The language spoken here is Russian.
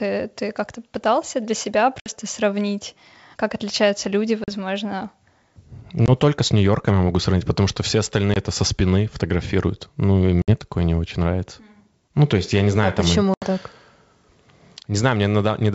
Ты как-то пытался для себя просто сравнить, как отличаются люди, возможно, но ну, только с Нью-Йорком я могу сравнить, потому что все остальные это со спины фотографируют. Ну и мне такое не очень нравится. Ну, то есть, я не знаю, а там... Почему так? Не знаю, мне недавно